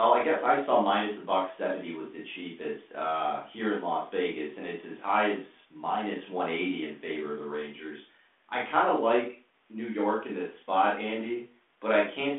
well, I guess I saw minus a buck seventy was the cheapest uh, here in Las Vegas, and it's as high as minus one eighty in favor of the Rangers. I kind of like New York in this spot, Andy but I can't